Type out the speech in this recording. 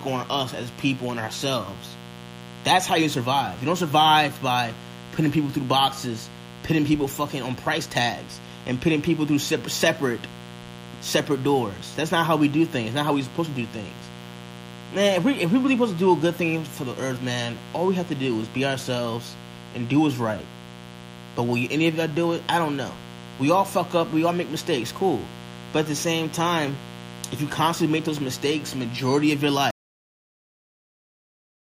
on us as people and ourselves. That's how you survive. You don't survive by putting people through boxes, putting people fucking on price tags, and putting people through separate, separate, separate doors. That's not how we do things. not how we're supposed to do things. Man, if we if we really supposed to do a good thing for the earth, man, all we have to do is be ourselves and do what's right. But will you, any of y'all do it? I don't know. We all fuck up. We all make mistakes. Cool. But at the same time, if you constantly make those mistakes majority of your life,